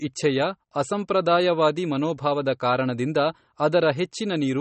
ಅಸಂಪ್ರದಾಯವಾದಿ ಮನೋಭಾವದ ಕಾರಣದಿಂದ ಅದರ ಹೆಚ್ಚಿನ ನೀರು